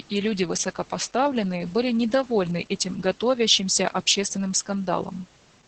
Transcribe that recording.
и люди высокопоставленные были недовольны этим готовящимся общественным скандалом.